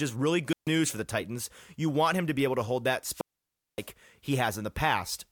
is really good news for the Titans. You want him to be able to hold that he has in the past.